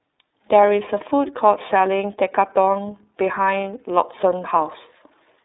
there is a food court selling Tekkadon behind Lawson's house